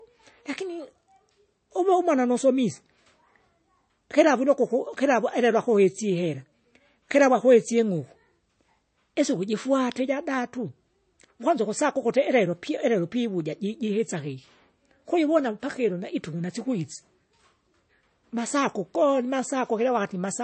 lakini, uvu umwana nusomisye, kilavu nukuku kilavu iliva akuhisi ihera, kilau akuisi ing'uku, isuku jifwate ijadatu, ukwanza ukusaka ukuti elelo pya elelo pivuja ji- jihisakeki, kwahiyo uwona upakilo naituku nasikwisa, masaku kuko masako kila wakati